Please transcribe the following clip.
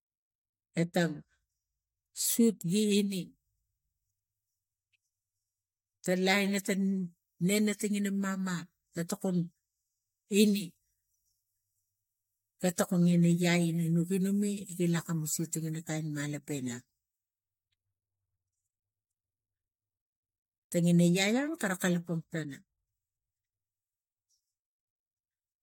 etan sut gi ni ta lian la tanum nen na tangin ni mama ga tokon ene ga tokon ere iaa ina nuk inum e i lakamus i tingina kain mala pena.